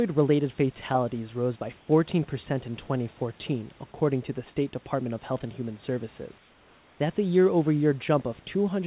related fatalities rose by 14% in 2014, according to the State Department of Health and Human Services. That's a year over year jump of